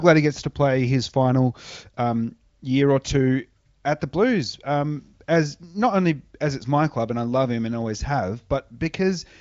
glad he gets to play his final um, year or two at the Blues. Um, as not only as it's my club and I love him and always have, but because